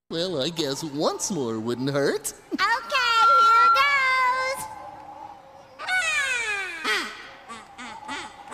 Well, I guess once more wouldn't hurt. Okay, here goes. Ah!